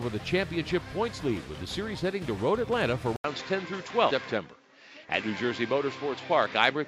over the championship points lead with the series heading to Road Atlanta for rounds 10 through 12 September. At New Jersey Motorsports Park, I'm Rick